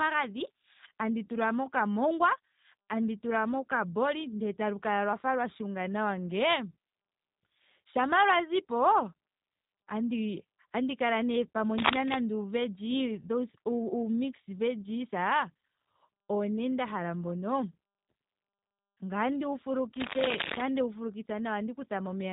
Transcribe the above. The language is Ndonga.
omagadhi. tandi tulamo okamongwa. tandi tulamo okabori. ndele talu kala lwa fa la shuna nawa ngee. Shampa lwa zipo. andi andi kala tandi nee. pamwe ondina nando uu veggies. those uu- uu mixed veggies owo nee nda hala mbono. Ngame otandi wu fulukitha. shampa ndewu fulukitha nawa ngame ote kuthamo omeya